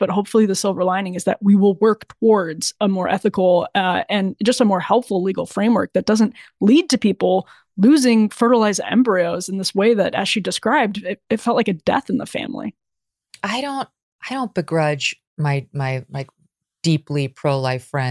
but hopefully the silver lining is that we will work towards a more ethical uh, and just a more helpful legal framework that doesn't lead to people losing fertilized embryos in this way that, as she described, it, it felt like a death in the family. I don't, I don't begrudge my my my deeply pro life